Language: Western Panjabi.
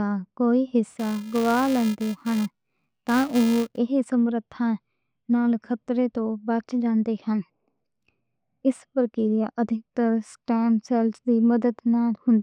دا کوئی حصّہ گوا لَندے ہن۔ تاں اوہ اس سمرتھا نال خطرے توں بچ جان دے ہن۔ ایہ پرکار ادھک تر سٹیم سیلز دی مدد نال ہُندی